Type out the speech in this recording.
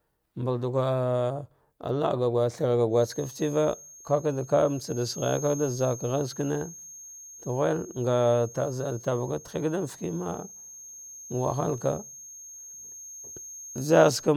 mba ɗuka ah laaga gul thra ga guskefte tsevo kakaɗa kad mtsa saghaya kaɗa zak ghar shi ne tashiwel nga ta tab za ah, tahiva ɗam fekeva mba wahalka, wusartsakama